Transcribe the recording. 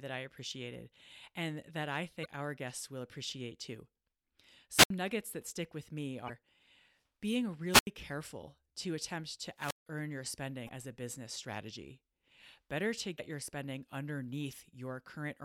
that I appreciated and that I think our guests will appreciate too. Some nuggets that stick with me are being really careful to attempt to earn your spending as a business strategy. Better to get your spending underneath your current